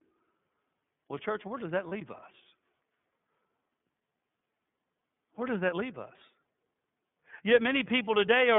Well, church, where does that leave us? Where does that leave us? Yet many people today are